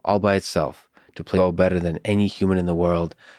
all by itself to play Go better than any human in the world,